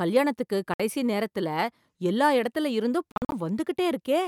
கல்யாணத்துக்கு கடைசி நேரத்துல எல்லா இடத்துல இருந்தும் பணம் வந்துகிட்டே இருக்கே.